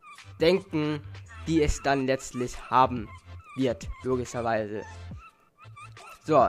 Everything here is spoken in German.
denken, die es dann letztlich haben wird. Logischerweise. So.